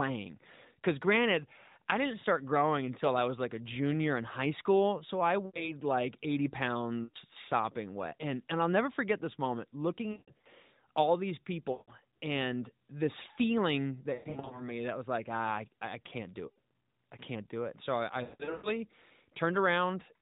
playing. Because granted, I didn't start growing until I was like a junior in high school. So I weighed like 80 pounds sopping wet. And, and I'll never forget this moment looking at all these people and this feeling that came over me that was like ah, I I can't do it. I can't do it. So I, I literally turned around